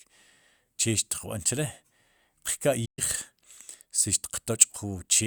che tiqb'an che si xtiq toch'jun chee,